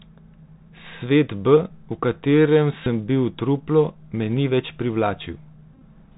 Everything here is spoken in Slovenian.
Svet B, v katerem sem bil truplo, me ni več privlačil.